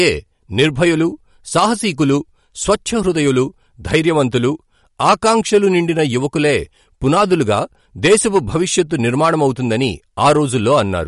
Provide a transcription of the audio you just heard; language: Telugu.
నిర్భయులు, సాహసీకులు, స్వచ్ఛహృదయులు, ధైర్యవంతులు, ఆకాంక్షలు నిండిన యువకులే పునాదులుగా దేశపు భవిష్యత్తు నిర్మాణమౌతుందని ఆ రోజుల్లో అన్నారు.